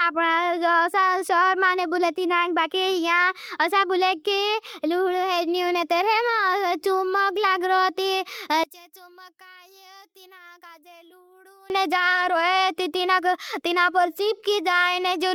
आपने आपका स्वागत है। माने बुले तीनाक बाके यहाँ असा बुले कि लूड़ू है। ज्ञूने तरहें असा चुम्मक लाग रोती। चे चुम्मक काये तीनाका जे लूड़ू ने जा रोहे ती तीनाक पर चिप की जाये ने। जो